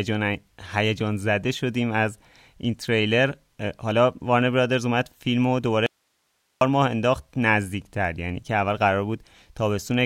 هیجان زده شدیم از این تریلر حالا وارنر برادرز اومد فیلم و دوباره ماه انداخت نزدیکتر یعنی که اول قرار بود تابستون